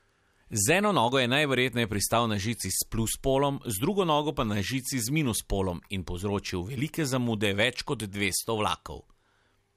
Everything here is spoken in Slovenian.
Z eno nogo je najverjetneje pristal na žici s plus polom, z drugo nogo pa na žici z minus polom in povzročil velike zamude več kot dvesto vlakov.